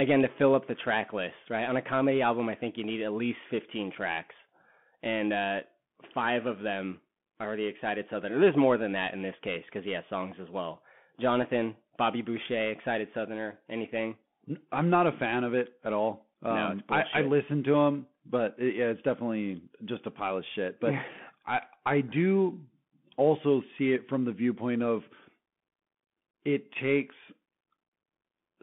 again to fill up the track list, right? On a comedy album, I think you need at least 15 tracks, and uh, five of them are the Excited Southerner. There's more than that in this case because he has songs as well. Jonathan, Bobby Boucher, Excited Southerner, anything? I'm not a fan of it at all. Um, no, it's bullshit. I, I listen to him, but it, yeah, it's definitely just a pile of shit. But I I do also see it from the viewpoint of it takes